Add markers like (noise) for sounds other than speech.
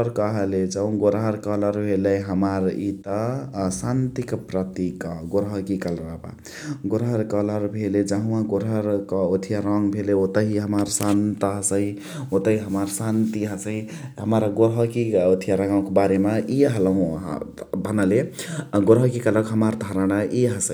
कहले जउ गोर्हर कलर भेले हमार इय शान्ति क प्रतिक गोर्हकी कलरावा । गोर्हर कलर भेले जहुवा गोर्हर क ओथिया रङ भेले ओतही हमार शान्त हसइ ओतही हमार शान्ती हसइ । हमरा गोर्हकी ओथिया रङवा क बारे मा इ हलहु (hesitation) भननाले गोर्हर कलर हमार धाणना इ हसइ